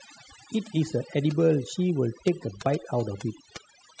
it is a edible she will take a bite out of it